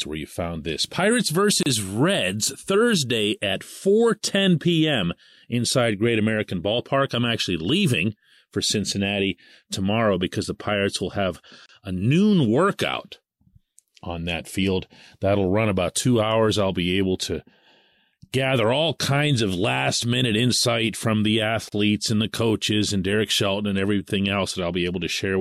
where you found this. Pirates versus Reds Thursday at 4:10 p.m. inside Great American Ballpark. I'm actually leaving for Cincinnati tomorrow because the Pirates will have a noon workout on that field. That'll run about 2 hours. I'll be able to gather all kinds of last minute insight from the athletes and the coaches and Derek Shelton and everything else that I'll be able to share